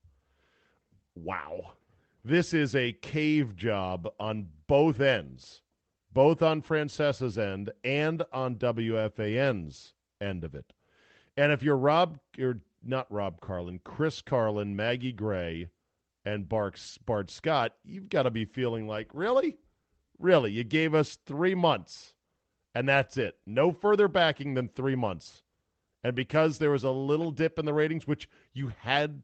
Wow. This is a cave job on both ends, both on Francesa's end and on WFAN's end of it. And if you're Rob, you're not Rob Carlin, Chris Carlin, Maggie Gray, and Bart, Bart Scott, you've got to be feeling like, really? Really? You gave us three months, and that's it. No further backing than three months. And because there was a little dip in the ratings, which you had